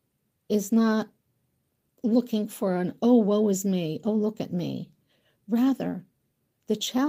is not looking for an, oh, woe is me, oh, look at me. Rather, the challenge